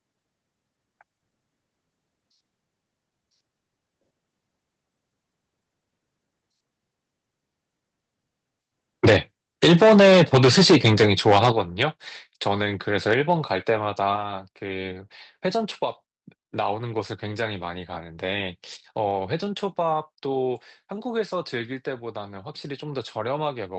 네. 일본에 저도 스시 굉장히 좋아하거든요. 저는 그래서 일본 갈 때마다 그 회전초밥 나오는 곳을 굉장히 많이 가는데, 어, 회전초밥도 한국에서 즐길 때보다는 확실히 좀 더 저렴하게